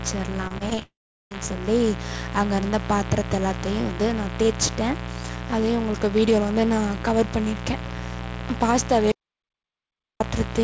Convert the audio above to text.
தேய்ச்சிடலாமே சொல்லி அங்கே இருந்த பாத்திரத்தை எல்லாத்தையும் வந்து நான் தேய்ச்சிட்டேன் அதையும் உங்களுக்கு வீடியோவில் வந்து நான் கவர் பண்ணியிருக்கேன் பாஸ்தா பாத்திரத்தையும்